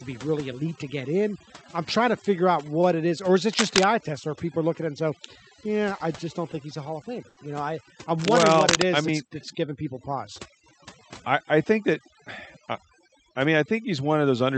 to be really elite to get in. I'm trying to figure out what it is, or is it just the eye test, or people are looking at it and so, yeah, I just don't think he's a Hall of Famer. You know, I I'm wondering well, what it is I mean, that's, that's giving people pause. I I think that. I mean, I think he's one of those